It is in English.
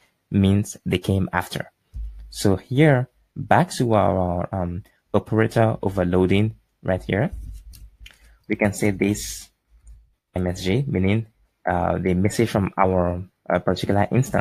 means they came after. So here, back to our um, operator overloading right here. We can see this MSG, meaning uh, the message from our uh, particular